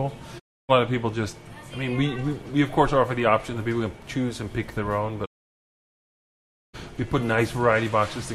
lot of people just, I mean, we, we, we of course offer the option that people can choose and pick their own, but we put nice variety boxes